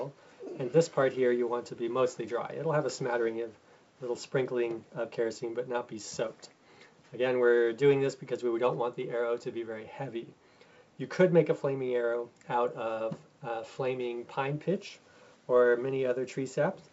And this part here you want to be mostly dry. It'll have a smattering of little sprinkling of kerosene, but not be soaked. Again, we're doing this because we don't want the arrow to be very heavy. You could make a flaming arrow out of uh, flaming pine pitch or many other tree saps,